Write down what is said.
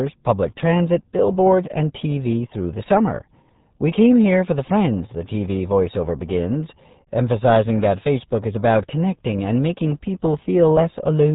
public transit, billboards, and TV through the summer. We came here for the friends, the TV voiceover begins, emphasizing that Facebook is about connecting and making people feel less